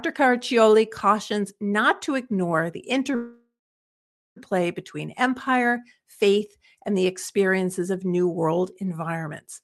Caraccioli cautions not to ignore the interplay between empire, faith, and the experiences of New World environments